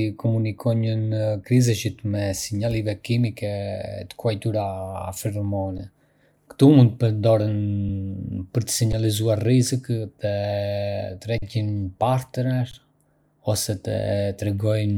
komunikojnë kryesisht me sinjaleve kimike të quajtura feromonë. Këto mund të përdoren për të sinjalizuar rrezik, të tërheqin një partner, ose të tregojnë